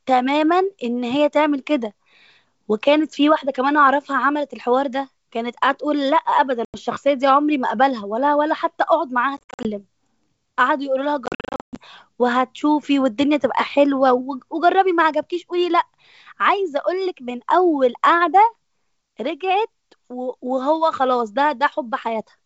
تماما ان هي تعمل كده وكانت في واحده كمان اعرفها عملت الحوار ده كانت هتقول لا ابدا والشخصيه دي عمري ما اقبلها ولا ولا حتى اقعد معاها اتكلم قعدوا يقولوا لها جربي وهتشوفي والدنيا تبقى حلوه وج- وجربي ما عجبكيش قولي لا عايزه اقولك من اول قعده رجعت و- وهو خلاص ده ده حب حياتها